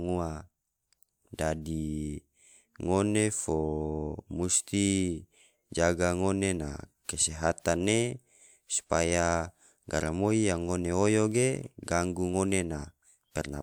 ua. Dadi ngone fo musti jaga ngone na kesehatan ne, supaya garamaoi yang ngone oyo ge ganggu ngone na